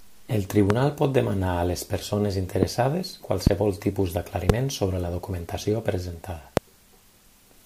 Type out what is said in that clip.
El tribunal pot demanar a les persones interessades qualsevol tipus d'aclariment sobre la documentació presentada.